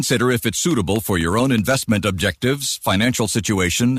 consider if it's suitable for your own investment objectives, financial situation,